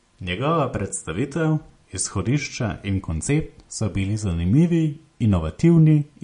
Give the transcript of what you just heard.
Njegova predstavitev, izhodišča in koncept so bili zanimivi, inovativni